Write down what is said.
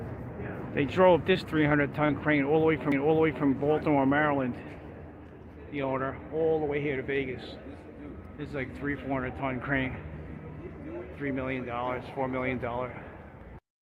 They drove this 300 ton crane all the way from Baltimore, Maryland, the owner, all the way here to Vegas. This is like three, 400 ton crane, $3 million, $4 million.